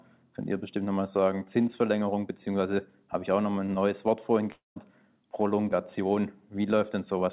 könnt ihr bestimmt nochmal sagen, Zinsverlängerung, beziehungsweise habe ich auch nochmal ein neues Wort vorhin Prolongation. Wie läuft denn sowas